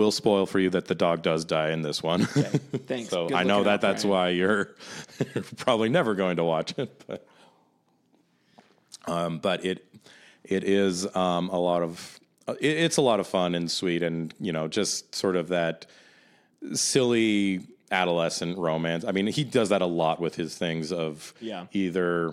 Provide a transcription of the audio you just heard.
spoil for you that the dog does die in this one. Okay, thanks. so I know that that's why you're, you're, probably never going to watch it, but um, but it it is um, a lot of uh, it's a lot of fun and sweet and you know just sort of that silly adolescent romance i mean he does that a lot with his things of yeah. either